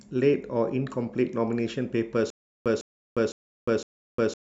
late or incomplete nomination papers